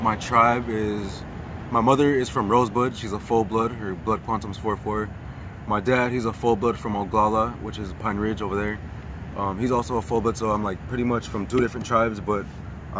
My tribe is, my mother is from Rosebud. She's a full blood. Her blood quantum's 4-4. My dad, he's a full blood from Oglala, which is Pine Ridge over there. Um, he's also a full blood, so I'm like pretty much from two different tribes, but